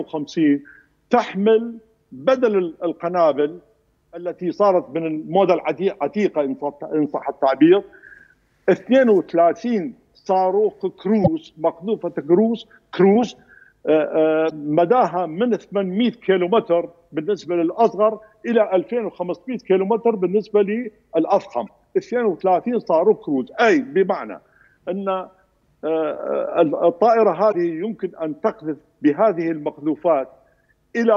52 تحمل بدل القنابل التي صارت من الموديل عتيقه ان صح التعبير 32 صاروخ كروز مقذوفه كروز كروز آه، آه، مداها من 800 كيلومتر بالنسبه للاصغر الى 2500 كيلومتر بالنسبه للاضخم 32 صاروا كروز اي بمعنى ان آه، آه، الطائره هذه يمكن ان تقذف بهذه المقذوفات الى